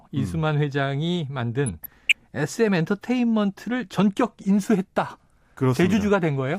음. 이수만 음. 회장이 만든 SM 엔터테인먼트를 전격 인수했다. 그렇습니다. 대주주가 된 거예요?